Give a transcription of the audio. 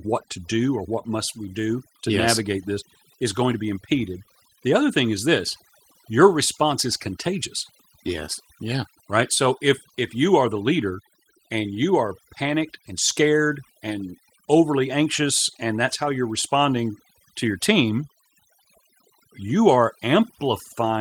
what to do or what must we do to yes. navigate this is going to be impeded the other thing is this your response is contagious. Yes. Yeah. Right. So if if you are the leader and you are panicked and scared and overly anxious and that's how you're responding to your team, you are amplifying